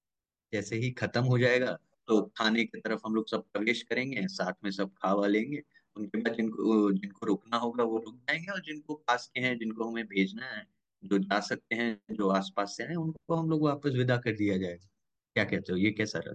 जैसे ही खत्म हो जाएगा तो खाने की तरफ हम लोग सब प्रवेश करेंगे साथ में सब खा वा लेंगे उनके बाद जिनको जिनको रुकना होगा वो रुक जाएंगे और जिनको पास के हैं जिनको हमें भेजना है जो जा सकते हैं जो आसपास से हैं उनको हम लोग वापस विदा कर दिया जाएगा क्या कहते हो ये कैसा रहा